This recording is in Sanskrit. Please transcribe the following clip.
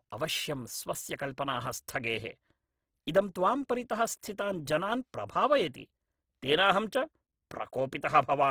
अवश्यं स्वस्य कल्पनाः स्थगेः। इदं त्वां परितः स्थितान् जनान् प्रभावयति, तेनाहं च प्रकोपितः भवामि।